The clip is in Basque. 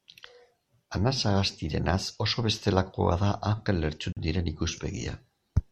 Anasagastirenaz oso bestelakoa da Anjel Lertxundiren ikuspegia.